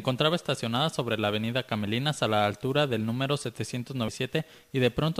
encontraba estacionada sobre la avenida Camelinas a la altura del número 797 y de pronto